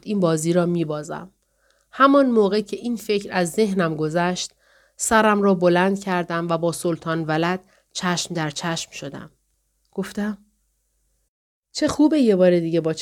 این بازی را می بازم. همان موقع که این فکر از ذهنم گذشت سرم را بلند کردم و با سلطان ولد چشم در چشم شدم. گفتم چه خوبه یه بار دیگه با